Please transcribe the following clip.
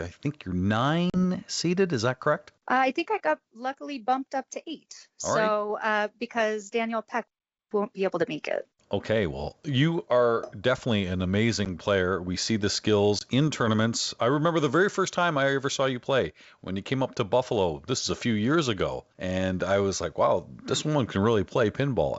I think you're nine seeded. Is that correct? Uh, I think I got luckily bumped up to eight. All so right. uh, because Daniel Peck won't be able to make it. Okay, well, you are definitely an amazing player. We see the skills in tournaments. I remember the very first time I ever saw you play when you came up to Buffalo. This is a few years ago. And I was like, wow, this woman can really play pinball.